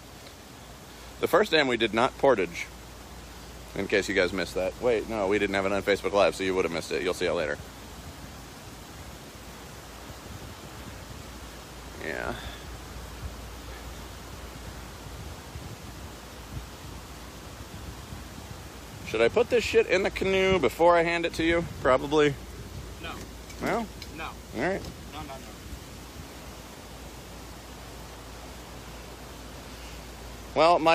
The first dam we did not portage. In case you guys missed that. Wait, no, we didn't have it on Facebook Live, so you would have missed it. You'll see it later. Yeah. Should I put this shit in the canoe before I hand it to you? Probably. No. No? No. All right. No, no, no. Well, Mike,